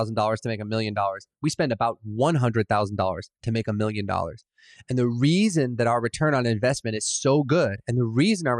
to make a million dollars, we spend about $100,000 to make a million dollars. And the reason that our return on investment is so good and the reason our